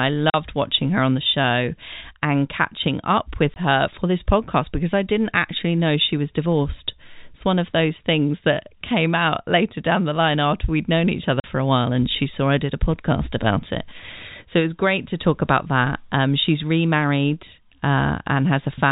I loved watching her on the show and catching up with her for this podcast because I didn't actually know she was divorced. It's one of those things that came out later down the line after we'd known each other for a while and she saw I did a podcast about it. So it was great to talk about that. Um, she's remarried uh, and has a